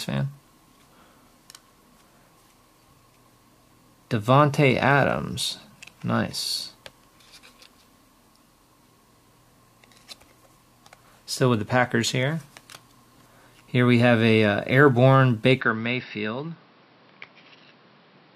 fan. Davante Adams. Nice. Still with the Packers here. Here we have a uh, airborne Baker Mayfield.